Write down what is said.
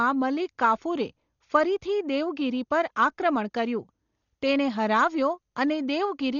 મલિક કાફુરે ફરીથી દેવગિરિ પર આક્રમણ કર્યું, તેને હરાવ્યો અને દેવગિરિનો